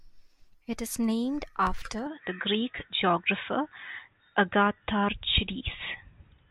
It is named after the Greek geographer Agatharchides.